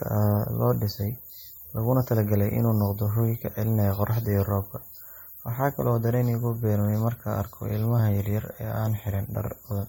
ah loo dhisay, looguna talagalay inuu noqdo hoy ka celinaya qorraxda iyo roobka. Waxaa kale oo dareen igu beermaya marka aan arko ilmahan yaryar ee aan xiran dhar badan